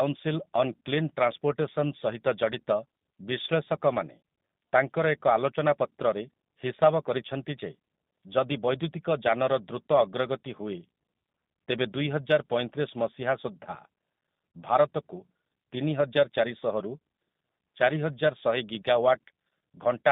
council on clean transportation' ସହିତ ଜଡ଼ିତ ବିଶ୍ଳେଷକମାନେ ତାଙ୍କର ଏକ ଆଲୋଚନା ପତ୍ରରେ ହିସାବ କରିଛନ୍ତି ଯେ ଯଦି ବୈଦ୍ୟୁତିକ ଯାନର ଦ୍ରୁତ ଅଗ୍ରଗତି ହୁଏ, ତେବେ ଦୁଇହଜାରପଇଁତିରିଶ ମସିହା ସୁଦ୍ଧା ଭାରତକୁ ତିନିହଜାର ଚାରିଶହ ରୁ ଚାରିହଜାର ଶହେ ଗିଗାୱାଟ୍ ଘଣ୍ଟାର